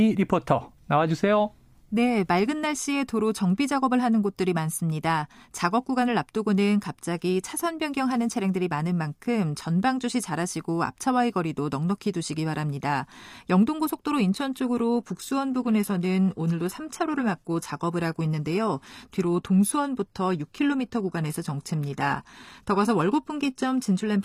리포터 나와주세요. 네, 맑은 날씨에 도로 정비 작업을 하는 곳들이 많습니다. 작업 구간을 앞두고는 갑자기 차선 변경하는 차량들이 많은 만큼 전방 주시 잘하시고 앞차와의 거리도 넉넉히 두시기 바랍니다. 영동고속도로 인천 쪽으로 북수원 부근에서는 오늘도 3차로를 막고 작업을 하고 있는데요. 뒤로 동수원부터 6km 구간에서 정체입니다. 더 가서 월곡분기점 진출램프